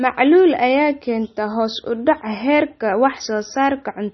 Macaluul ayaa keenta hoos u dhaca heerka wax soo saarka